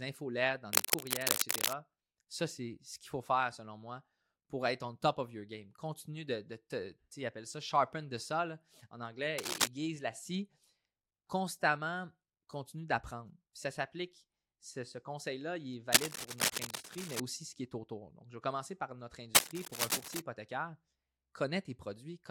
infos des dans des courriels, etc. Ça, c'est ce qu'il faut faire, selon moi, pour être on top of your game. Continue de, de te, ça sharpen de ça en anglais, et aiguise la scie. Constamment, continue d'apprendre. Ça s'applique, ce, conseil-là, il est valide pour notre industrie, mais aussi ce qui est autour. Donc, je vais commencer par notre industrie. Pour un courtier hypothécaire, connais tes produits,